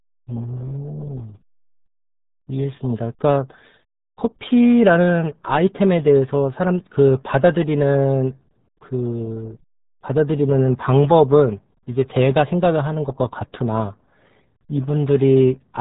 음, 이해했습니다. 그러니까 커피라는 아이템에 대해서 사람 그 받아들이는 그 받아들이는 방법은 이제 제가 생각을 하는 것과 같으나 이분들이